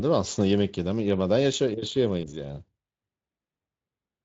değil mi? Aslında yemek yedem, yemeden yaşa- yaşayamayız yani.